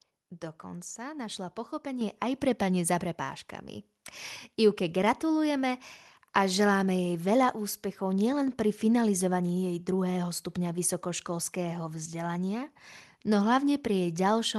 Dokonca našla pochopenie aj pre pane za prepáškami. Ivke gratulujeme a želáme jej veľa úspechov nielen pri finalizovaní jej druhého stupňa vysokoškolského vzdelania, no hlavne pri jej ďalšom